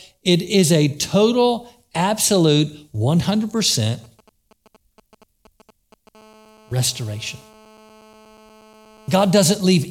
it is a total, absolute 100% restoration. God doesn't leave